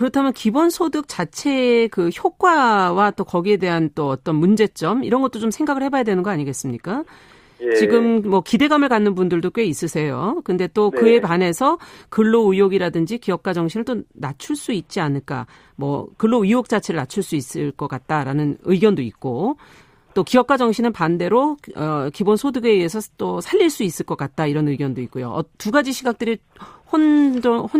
그렇다면 기본소득 자체의 그 효과와 또 거기에 대한 또 어떤 문제점 이런 것도 좀 생각을 해봐야 되는 거 아니겠습니까? 예. 지금 뭐 기대감을 갖는 분들도 꽤 있으세요. 근데 또 네. 그에 반해서 근로 의욕이라든지 기업가 정신을 또 낮출 수 있지 않을까. 뭐 근로 의욕 자체를 낮출 수 있을 것 같다라는 의견도 있고 또 기업가 정신은 반대로 어, 기본 소득에 의해서 또 살릴 수 있을 것 같다 이런 의견도 있고요. 어, 두 가지 시각들이 혼, 혼재되어